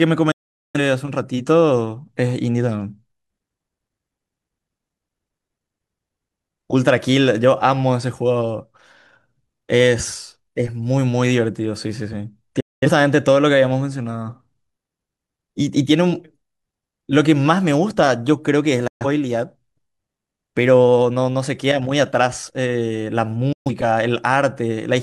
me comentaste hace, hace un ratito es indie también. Ultra Kill, yo amo ese juego. Es, es muy, muy divertido, sí, sí, sí. Tiene justamente todo lo que habíamos mencionado. Y, y tiene un- lo que más me gusta, yo creo que es la jugabilidad. pero no, no se queda muy atrás eh, la música, el arte, la